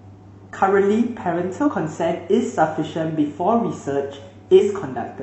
currently parental consent is sufficient before research is conducted